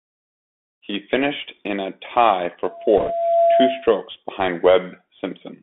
He finished in a tie for fourth, two strokes behind Webb Simpson.